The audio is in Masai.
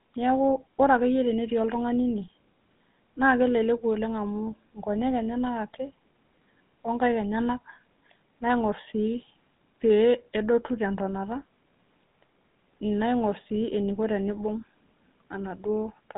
niaaku ore akeyie tenetii oltungani ine naa keleleku oleng amuu nkonyek enyenak ake ookaik enyenak naiborr sii peedotu tentonata naiborr sii eniko tenibung enaduoo